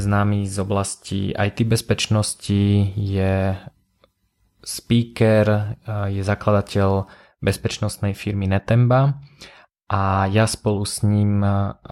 známy z oblasti IT bezpečnosti, je speaker, e, je zakladateľ bezpečnostnej firmy Netemba a ja spolu s ním e,